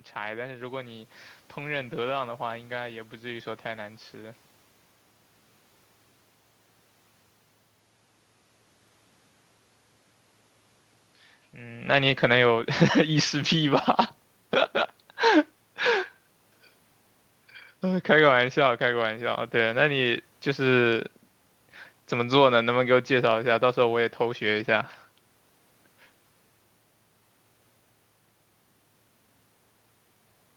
柴，但是如果你烹饪得当的话，应该也不至于说太难吃。嗯，那你可能有 异食癖吧？呃开个玩笑，开个玩笑。对，那你就是怎么做呢？能不能给我介绍一下？到时候我也偷学一下。